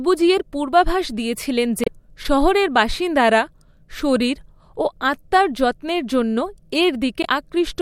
Corbusier পূর্বাভাস দিয়েছিলেন যে শহরের বাসিন্দারা 'শরীর ও আত্মার যত্নের' জন্য এর দিকে আকৃষ্ট